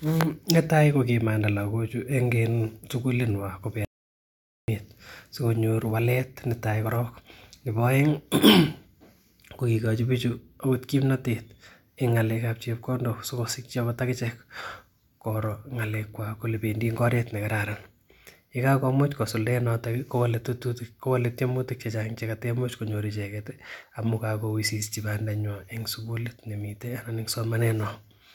Netai kokimanda lakochu konyor walet, nebo aeng ih kokigochi bichu agot kimnatet en ng'alekab chebkondok sigosikyi agot akichek koro ng'alek kwak kole bendii en oret nekararan yekakomuch kosuldaen noton ih kowale tetutik, kowale tiemutik chechang chekataimuch kosuldaen icheket ih, amu kakoususie banda nyuan en sugulit nemite anan nekisimanen